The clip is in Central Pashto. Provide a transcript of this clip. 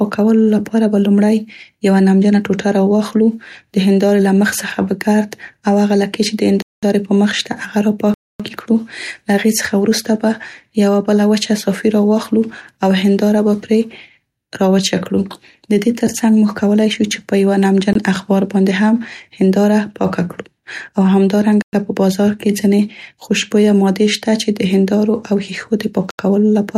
پاکولو لپاره به لومړۍ یوه نمجنه ټوټه راواخلو د هیندارې له مخ څخه به ګرد او هغه لکې چې د هیندارې په مخ شته، هغه راپاکې کړو، له هغې څخه وروسته به یوه بله وچه صافي راواخلو او هینداره به پرې راوچه کړو. د دې تر څنګ موږ کولای شو چې په یوه نمجن اخبار باندې هم هینداره پاکه کړو او همدارنګه په بازار کې ځينې خوشبویه مادې شته چې د هیندارو او ښیښو د پاکولو لپاره